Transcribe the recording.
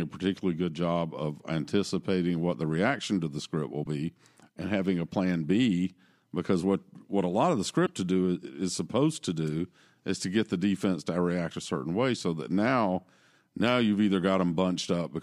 a particularly good job of anticipating what the reaction to the script will be and having a plan B because what what a lot of the script to do is, is supposed to do is to get the defense to react a certain way so that now now you've either got them bunched up